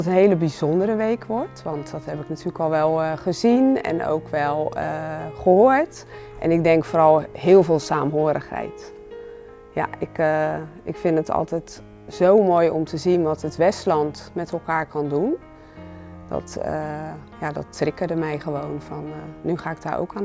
het een hele bijzondere week wordt, want dat heb ik natuurlijk al wel eh, gezien en ook wel eh, gehoord. En ik denk vooral heel veel saamhorigheid. Ja, ik, eh, ik vind het altijd zo mooi om te zien wat het Westland met elkaar kan doen. Dat, ja, dat triggerde mij gewoon van nu ga ik daar ook aan